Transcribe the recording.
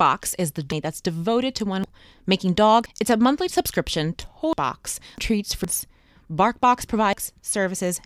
BarkBox is the dog that's devoted to one making dogs It's a monthly subscription, totally box treats for friends. BarkBox provides products, services,